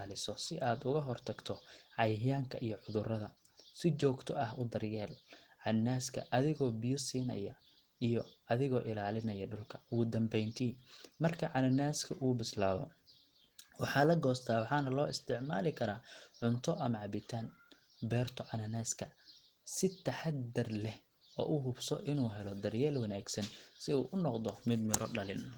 ilaaliso si aad uga hortagto cayayaanka iyo cudurrada. Si joogto ah u daryeel cananaaska adigoo biyo siinaya iyo adigoo ilaalinaya dhulka. Ugu dambeyntii, marka cananaaska uu bislaado, waxaa la goostaa, waxaana loo isticmaali karaa cunto ama cabitaan. Beerto cananaaska si taxadar leh oo u hubso inuu helo daryeel wanaagsan si uu u noqdo mid miro dhalin